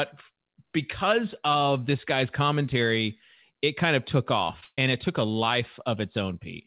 but because of this guy's commentary, it kind of took off and it took a life of its own, Pete.